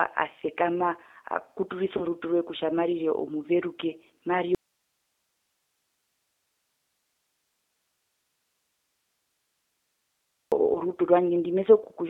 asekama akuturisa oruturwe kutja arire omuveruke marye orotu rwandje ndi meso